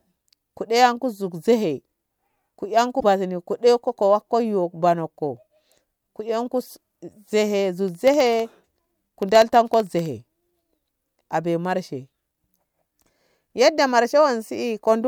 ku ɗayanku zugzehe ko enku bazzi ko ɗeko kowakko yo ba nokko ko yan su zehe zuhe zugzehe ku ndaltan ko zehe abe marshe yadda marshe wan si e kon ndu